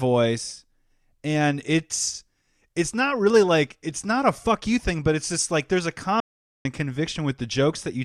voice and it's it's not really like it's not a fuck you thing but it's just like there's a confidence and conviction with the jokes that you